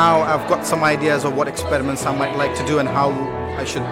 now I've got some ideas of what experiments I might like to do and how I should